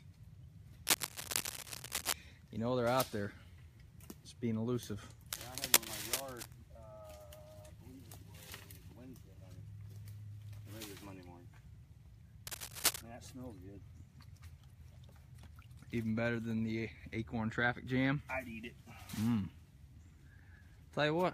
You know they're out there. It's being elusive. Yeah, I had one in my yard. Uh, I believe it was Wednesday morning, maybe it was Monday morning. Man, that smells good even better than the Acorn Traffic Jam. I'd eat it. Mm. Tell you what,